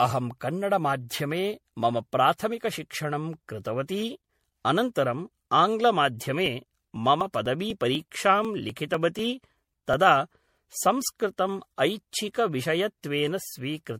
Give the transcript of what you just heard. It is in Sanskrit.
अहं कन्नडमाध्यमे मम प्राथमिकशिक्षणं कृतवती अनन्तरम् आङ्ग्लमाध्यमे मम पदवीपरीक्षां लिखितवती तदा संस्कृतम् ऐच्छिकविषयकत्वेन स्वीकृतवती